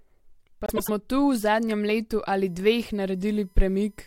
Pa smo tu v zadnjem letu ali dveh naredili premik?